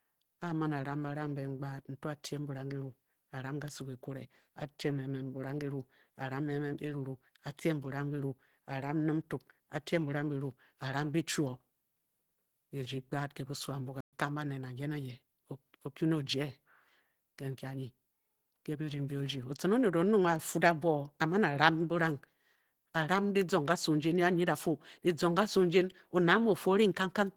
a-man a- ram ba ram mben gbad nto a- tiem burang kiru a- ram kasu kehkare, a- tiam burang kiru a-ram eruru, a- tiem burang ruru a- ram nimnkuk, a- tiem burang kiru a- ram bichuo. bi rdi gbad ke busu ambu, kangkang baned, nang ye nang ye, o-kyu ne ojieng nke nki anyi, ke birdiing mbi o- rdi Otcin- oned o- nyung o a fud abuo o, a- man a- ram burang, a-ram kizong kasu ndin, ndi a-nyid a-fu, kizong kasu ndin, oned amu o-fii oo-ring kangkang